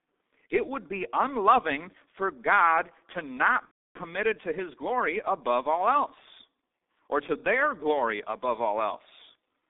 It would be unloving for God to not committed to his glory above all else, or to their glory above all else,